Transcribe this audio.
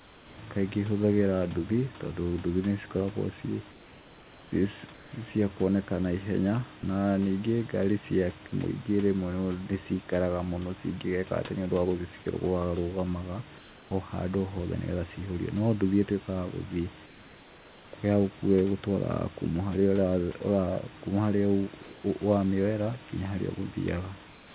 Kaingĩ hũthagĩra nduthi tondũ nduthi nĩcikoragwo ciĩ cia kuoneka na ihenya, na ningĩ ngari cia mũingĩ rĩmwe nĩ cikaraga mũno cingĩgeka atĩ nĩũndũ wa gũthiĩ cikĩrũgarũgamaga o handu hothe nĩ getha cihũrie, no nduthi ĩtuĩkaga ya gũthiĩ, yagũkua ĩgũtwaraga kuma o harĩa wamĩoera nginya harĩa ũgũthiaga.